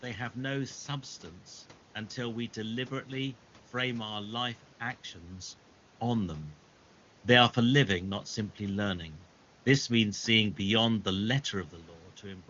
they have no substance until we deliberately frame our life actions on them. They are for living, not simply learning. This means seeing beyond the letter of the law to